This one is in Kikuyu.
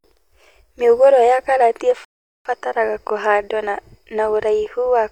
Mĩũngũrwa ya karati ĩbataraga kũhandwo na ũraihu wa